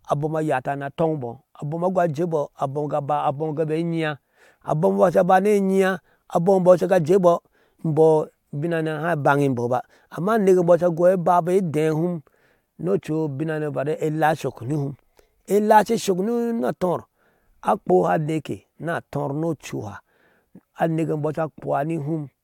abom ayata atɔŋbɔ, abom agui a jeebɔ, abom ka ba, abom gabe nyia, abom sha ba ni enyia, abom eimbɔɔ shi ga a jeebɔ, imbɔɔ ubinhanei hai ebanjibɔ ba amma aneke e imbɔɔ sha agui ba be edehum ni ocuu o ubinane uba dai ela eshok nihum, ela she shok nu ni atɔɔr, akpoha aneke ni atɔɔr ni ocuha, aneke embɔɔ sha kpuwa nihu,